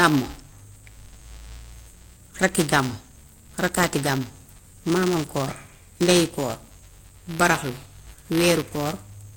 Gàmmu, rakki gàmmu, rakkaati gàmmu, maamam koor. ndeyi koor, baraxlu, weeru koor,